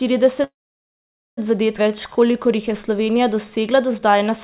Dvainštirideset zadetkov največ, kolikor jih je Slovenija dosegla do zdaj na